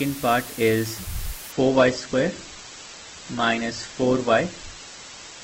part is 4y square minus 4y